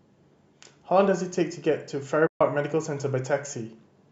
how long does it take to get to Farrer Park Medical Centre by taxi